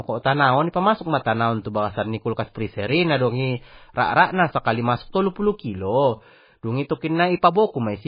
tanaon i pamasuk ma tanaon tu bagasan ni kulkas freezer i na dong i rak rak na sakali masuk tolupulu kilo, dungi tokinnai i paboku ma i si